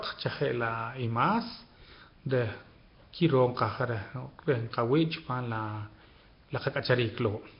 chaje' la imaas reh kiroo nqaja reh nqawii' chipaam laa la qak'achariik loo'